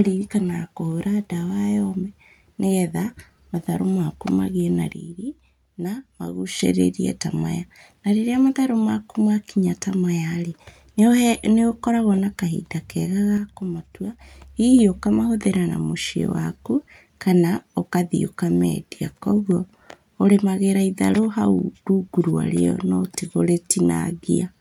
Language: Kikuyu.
ũkaririkanaga kũhũra ndawa ya ũme, nĩgetha matharũ maku magĩe na riri, na magucĩrĩrie ta maya, na rĩrĩa matharũ maku makinya ta maya rĩ, nĩũhe, nĩũkoragwo na kahinda kega ga kũmatua, hihi ũkamahũthĩra na mũciĩ waku, kana ũgathiĩ ũkamendia, koguo ũrĩmagĩra itharũ hau rungu rwa rĩo noti kũrĩtinangia,